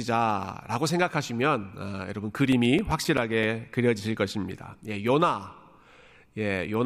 선지자라고 생각하시면 어, 여러분 그림이 확실하게 그려지실 것입니다. 예, 요나, 예,